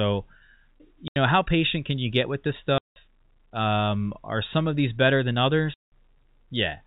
So, you know, how patient can you get with this stuff? Um, are some of these better than others? Yeah.